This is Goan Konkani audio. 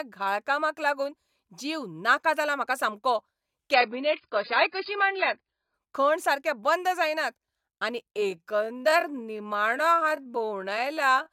घाळ कामाक लागून जीव नाका जाला म्हाका सामको. कॅबिनेट्स कशायकशीं मांडल्यांत, खण सारके बंद जायनात, आनी एकंदर निमाणो हात भोंवडायला